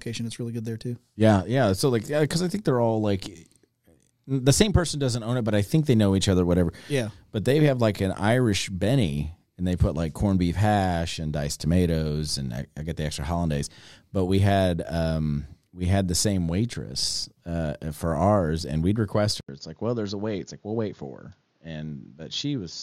location. It's really good there too. Yeah, yeah. So like, yeah, because I think they're all like the same person doesn't own it, but I think they know each other, whatever. Yeah. But they have like an Irish Benny and they put like corned beef hash and diced tomatoes and I, I get the extra hollandaise. But we had um, we had the same waitress uh, for ours and we'd request her. It's like, well, there's a wait. It's like, we'll wait for her. And but she was